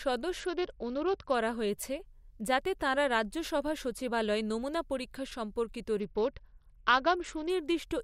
সদস্যদের অনুরোধ করা হয়েছে, যাতে তাঁরা রাজ্যসভা সচিবালয়ে নমুনা পরীক্ষা সম্পর্কিত রিপোর্ট আগাম সুনির্দিষ্ট